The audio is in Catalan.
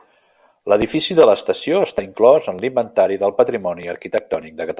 L'edifici de l'estació està inclòs en l'Inventari del Patrimoni Arquitectònic de